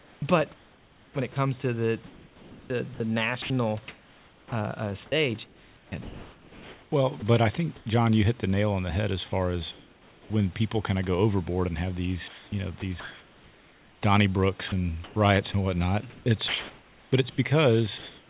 But when it comes to the the the national uh, uh, stage. Yeah, no, Well, but I think John, you hit the nail on the head as far as when people kind of go overboard and have these, you know, these donnybrooks and riots and whatnot. It's, but it's because